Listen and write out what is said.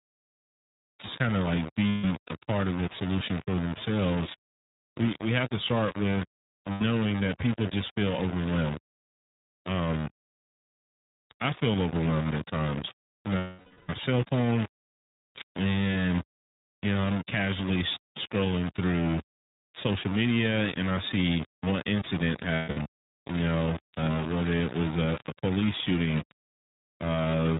just kind of like be a part of the solution for themselves, we we have to start with knowing that people just feel overwhelmed. Um, I feel overwhelmed at times. You know, my cell phone and you know, I'm casually s- scrolling through social media and I see one incident happen, you know, uh, whether it was a, a police shooting of